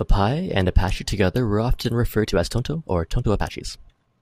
Yavapai and Apache together were often referred to as "Tonto" or "Tonto Apaches".